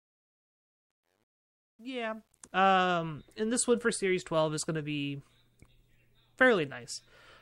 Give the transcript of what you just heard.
that we get another one in. Yeah, um, and this one for series twelve is going to be fairly nice.